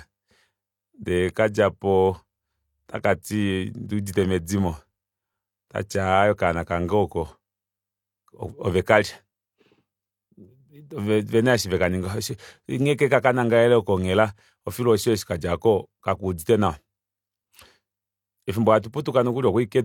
ndee kadjapo takati onduudite medimo otakati aaye okaana kange oko ovekalya ovena eshi vakaninga nghee ashike kakanangalele oko onghela eshi kandja aako kakeudite nawa efimbo hatuputuka nokuli okwali